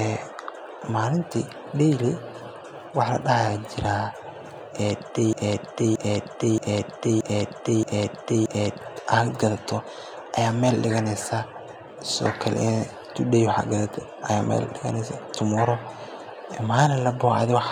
maalinkiiba wax la dhaho Waxaa muuqata in goobtani tahay meel ganacsi oo si joogto ah loogu qabto xisaabaadka maalinlaha ah, laguna socodsiiyo hawlaha bicsashada ama gadista. Dadka meesha jooga waxay u muuqdaan kuwo ku mashquulsan diiwaangelinta iyo la socodka badeecadaha la iibinayo iyo lacagaha la helayo. Waxaana si nidaamsan loo hayaa buugaag ama kombiyuutarro lagu kaydiyo xogta, taas oo muujinaysa in